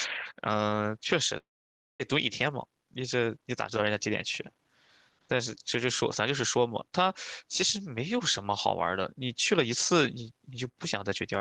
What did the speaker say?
嗯，确实，蹲一天嘛，你这你咋知道人家几点去？但是这就说，咱就是说嘛，它其实没有什么好玩儿的。你去了一次，你你就不想再去第